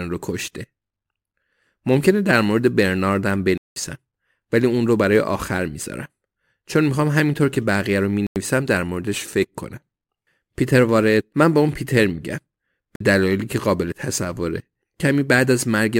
رو کشته ممکنه در مورد برناردم بنویسم ولی اون رو برای آخر میذارم چون میخوام همینطور که بقیه رو مینویسم در موردش فکر کنم پیتر وارد من با اون پیتر میگم به دلایلی که قابل تصوره کمی بعد از مرگ